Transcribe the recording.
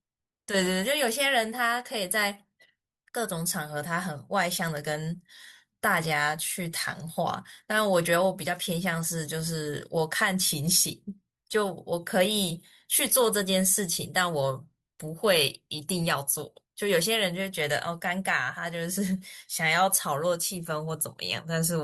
对对，对就有些人他可以在各种场合，他很外向的跟大家去谈话，但我觉得我比较偏向是，就是我看情形，就我可以去做这件事情，但我不会一定要做。就有些人就会觉得哦尴尬啊，他就是 想要炒热气氛或怎么样，但是